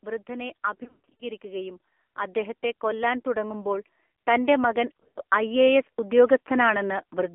വൃദ്ധനെ അഭിമുഖീകരിക്കുകയും അദ്ദേഹത്തെ കൊല്ലാൻ തുടങ്ങുമ്പോൾ തന്‍റെ മകൻ ഒരു ഐഎഎസ് ഉദ്യോഗസ്ഥനാണെന്ന്